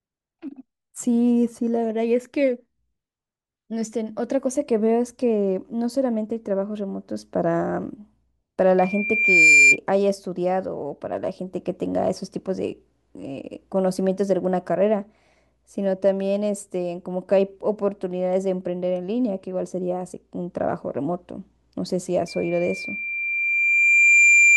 Sí, sí, la verdad. Y es que este, otra cosa que veo es que no solamente hay trabajos remotos para, para la gente que haya estudiado o para la gente que tenga esos tipos de eh, conocimientos de alguna carrera, sino también este, como que hay oportunidades de emprender en línea, que igual sería así un trabajo remoto. No sé si has oído de eso.